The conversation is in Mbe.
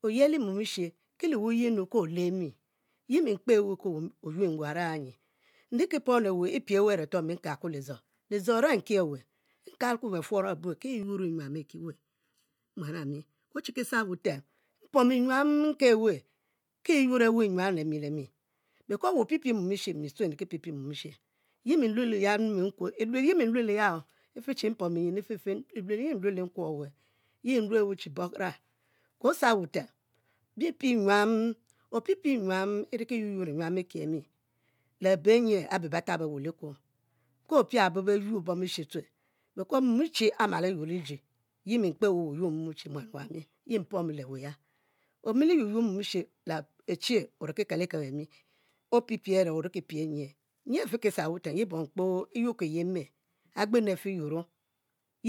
oyeli mom eshe le wu yenu wule mi, ye mi mke weh ke oyuen mwan a'nyi nrikipom lewe e'pia weh a're nkukwe lidzo, lidzo a're nkiweh nkalkue bfuorong abue ki iyuor nyuam e ki weh, muana mi ke chi kisa wutem mpuomo nyuam nkeweh, ki e'yuor e'nyuam lemi lemi because weh ofiepie mom e'she mi tue nriki pipie mom eshe, yi mi nlue lo, e luel yi mi nluolo ya, e'feche mpomo nyin efefe, e'luel yi mi nluolo nkuo e'weh, yi enrue weh che bora kosa wutem pipie nyuam, opipie nyuam e'rikinab e'kie mi le abene abeh beh tabeweh li-kuo ke ofiabo be-your bom e'she tue, because mom e'she amal ayur liji yi kper ke oyur liji muan owami yi mpomo le we ya, omili yuyur mom e'she le che oriki kelike bemi, ofipie a're ori kipie nyie, nyue afikisa wutem, ye-bom kpo eriku yur riye e'me agbenu afi yuro